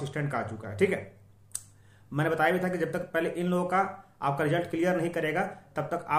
assistant का आ चुका है ठीक है मैंने बताया भी था कि जब तक पहले इन लोगों का आपका रिजल्ट क्लियर नहीं करेगा तब तक